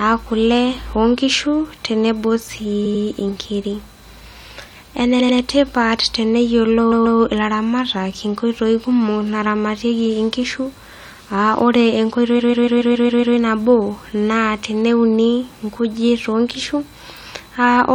aa kule onkishu tenebo si nkirik na enetipat teneyiolou ilaramatak nkoitoi kumok naramatieki nkishu aa ore enkoitoi nabi na teneuni nkujit onkishu aa